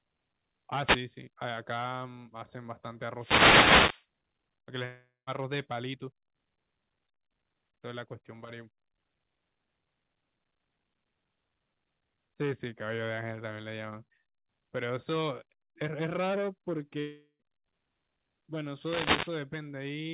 Ah, sí, sí. A- Acá mm, hacen bastante arroz de fideo. Porque la arroz de palito. Toda la cuestión varía. Sí, sí, cabello de ángel también le llaman. Pero eso es, es raro porque, bueno, eso, de- eso depende ahí,